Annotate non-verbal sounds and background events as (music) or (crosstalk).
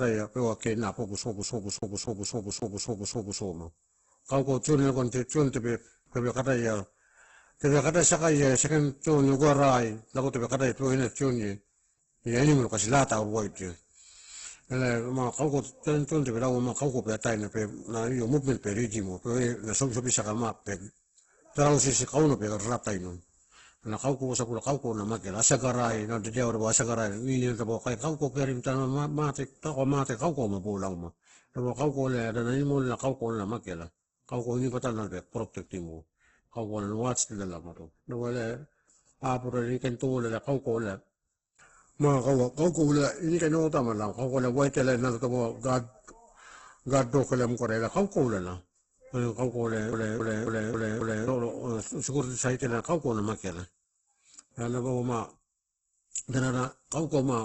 peuo kee na apogu soma. Kaukau tioni tape kadaia, tape kada sakaia, sakaini tioni ogarai lago tape kadai peua ena tioni en. Ia animal kasi laa ta alo waidia, ela, ma kaukau saka tioni tape tauma ma kaukau pe ataena en movement pe ridimua, ah peua ena sobisobi sakama, tarausi kaiuna pe rarataina. Ela uasagula kaukau nu mageala, asagarai nalo dedeaua niniada nalo dipaua kaukau kee taupe mate kaukau ma bo lauma, dapaua kaukau ela ada animal elai kaukau na mageala kaukau ini pataloai pe protectimuo kaukau adi ini kain torola kaukau ela ini kain, otaimalao. Kaukau ela waitai nalo taupe guard dog ela umukada kaukau lala, kaukau. (unintelligible) Security sait kaukau na mageala ela nalo dapaua ela adana kaukau